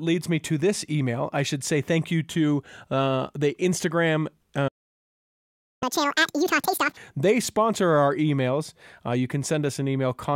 leads me to this email. I should say thank you to uh, the Instagram uh, channel at Utah Taste Off. They sponsor our emails. Uh, you can send us an email,